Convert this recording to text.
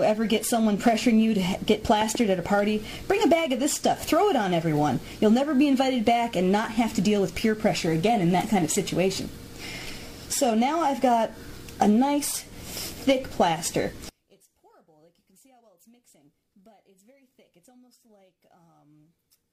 ever get someone pressuring you to get plastered at a party, bring a bag of this stuff. Throw it on everyone. You'll never be invited back and not have to deal with peer pressure again in that kind of situation. So now I've got a nice thick plaster. It's pourable, like you can see how well it's mixing, but it's very thick. It's almost like um,